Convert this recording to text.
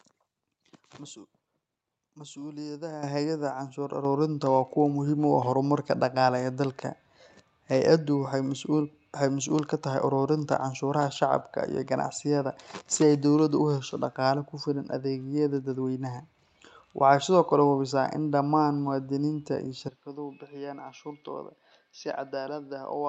Mas’uuliyadaha hay’adda canshuur aruurinta waa kuwa muhiim u ah horumarka dhaqaale ee dalka. Hay’addu waxay masuul ka tahay ururinta canshuuraha shacabka iyo ganacsiyada si ay dowladdu u hesho dhaqaale ku filan adeegyada dadweynaha. Waxay sidoo kale hubisaa in dhammaan muwaadiniinta iyo shirkaduhu bixiyaan canshuurtooda si caddaalad ah oo waafaqsan